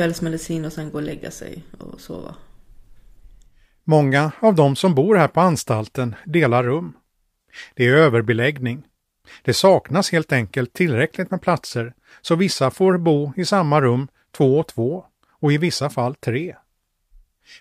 kvällsmedicin och sen gå och lägga sig och sova. Många av de som bor här på anstalten delar rum. Det är överbeläggning. Det saknas helt enkelt tillräckligt med platser så vissa får bo i samma rum två och två och i vissa fall tre.